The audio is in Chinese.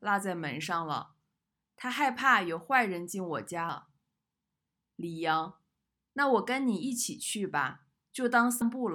落在门上了，他害怕有坏人进我家了。李阳，那我跟你一起去吧，就当散步